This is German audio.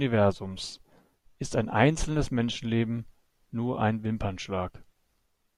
Universums ist ein einzelnes Menschenleben nur ein Wimpernschlag.